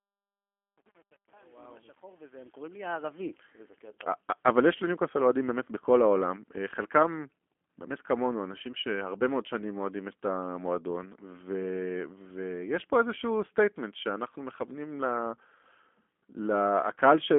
ואני עם הזקן oh, ועם השחור וזה, הם קוראים לי הערבי. אבל יש לניוקאסל אוהדים באמת בכל העולם. אה, חלקם באמת כמונו, אנשים שהרבה מאוד שנים אוהדים את המועדון, ו... ויש פה איזשהו סטייטמנט שאנחנו מכוונים ל... לה... הקהל